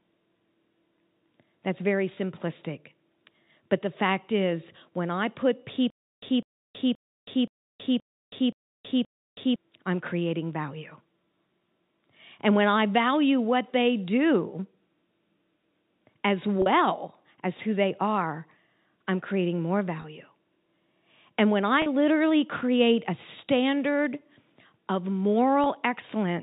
That's very simplistic. But the fact is, when I put people I'm creating value. And when I value what they do as well as who they are, I'm creating more value. And when I literally create a standard of moral excellence